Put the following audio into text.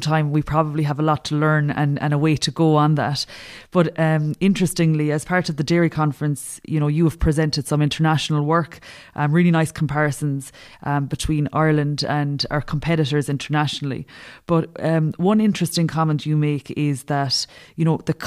time we probably have a lot to learn and, and a way to go on that but um, interestingly as part of the dairy conference you know you have presented some international work um, really nice comparisons um, between Ireland and our competitors internationally but um, one interesting comment you make is that you know the